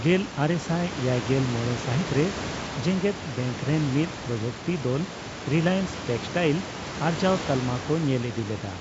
ᱜᱮᱞ ᱟᱨᱮᱥᱟᱭ ᱮᱭᱟᱭᱜᱮᱞ ᱢᱚᱲᱮ ᱥᱟᱹᱦᱤᱛ ᱨᱮ, ᱡᱮᱜᱮᱫ ᱵᱮᱝᱠ ᱨᱮᱱ ᱢᱤᱫ ᱯᱨᱚᱡᱩᱠᱛᱤᱠ ᱫᱚᱞ 'ᱨᱤᱞᱟᱭᱮᱱᱥ ᱴᱮᱠᱥᱴᱟᱭᱤᱞ' ᱟᱨᱡᱟᱣ ᱛᱟᱞᱢᱟ ᱠᱚ ᱧᱮᱞ ᱤᱫᱤ ᱞᱮᱫᱟ